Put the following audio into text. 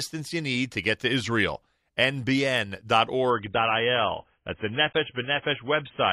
assistance you need to get to Israel. NBN.org.il. That's the Nefesh Benefesh website.